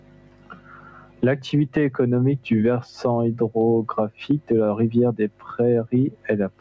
L’activité économique du versant hydrographique de la rivière des Prairies est la